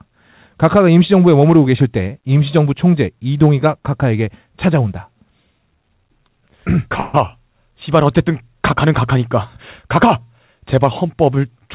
각하가 임시정부에 머무르고 계실 때 임시정부 총재 이동희가 각하에게 찾아온다. 각하, 시발 어쨌든 각하는 각하니까 각하 제발 헌법을